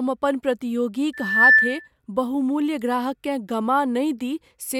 अपन प्रतियोगी क हाथें बहुमूल्य ग्राहककेँ गमा नहि दी से